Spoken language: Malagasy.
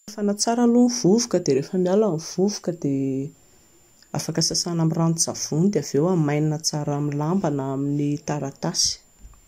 Fafana tsara aloha ny vovoka dia rehefa miala ny vovoka dia afaka sasana amin'ny ranon-tsavony dia avy eo hamainina tsara amin'ny lamba na amin'ny taratasy